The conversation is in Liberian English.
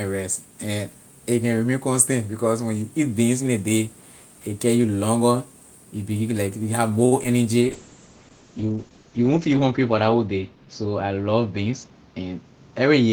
and rice and it can remaain constant because when you eat beans in the day it carry you longer we believe like we have more energy you won't feel hungry for that whole day so I love beans and every